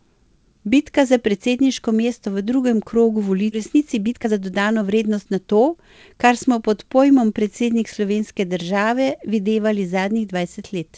Bitka za predsedniško mesto v drugem krogu volitev resnici bitka za dodano vrednost na to, kar smo pod pojmom predsednik slovenske države videvali zadnjih dvajset let.